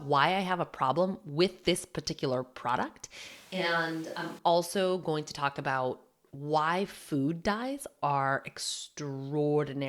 why I have a problem with this particular product. And I'm also going to talk about why food dyes are extraordinarily